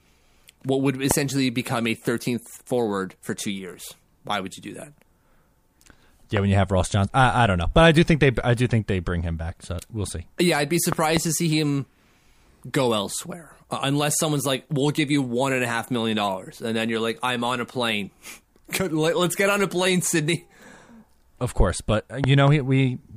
what would essentially become a 13th forward for two years. Why would you do that? Yeah, when you have Ross Johnston, I, I don't know, but I do think they I do think they bring him back. So we'll see. Yeah, I'd be surprised to see him go elsewhere uh, unless someone's like, "We'll give you one and a half million dollars," and then you're like, "I'm on a plane. Let's get on a plane, Sydney." Of course, but uh, you know we, we,